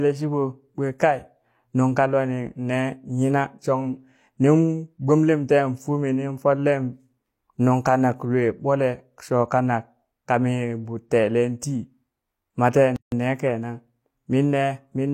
shiɓo ɓwe kai nung ka lwani ne yina nin gbomlem ten fumi nin follem nung kanak lwe ɓwele sho kanak kami gbo telen ti maten ne kenan minne minne